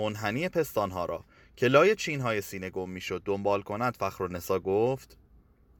منحنی پستانها را که لای های سینه گم میشد دنبال کند فخر و نسا گفت